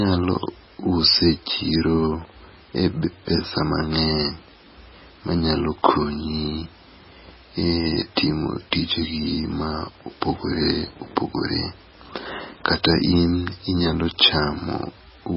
inyalo use e chiro e pesa mangeny ma nyalo konyi e timo tije gi ma opogore opogore .Kata in inyalo chamo